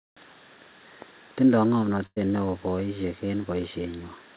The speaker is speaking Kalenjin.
Tinyei ng'omnotet neoo polisiek eng' boisheng'wang'.